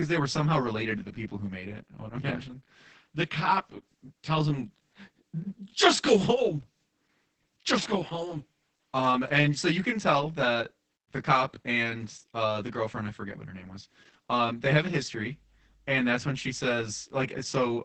they were somehow related to the people who made it, I would imagine. Yeah. The cop tells him, just go home. Just go home. Um, and so you can tell that the cop and uh, the girlfriend, I forget what her name was, um, they have a history. And that's when she says, like, so